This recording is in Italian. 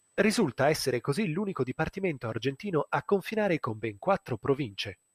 Risulta essere così l'unico dipartimento argentino a confinare con ben quattro province.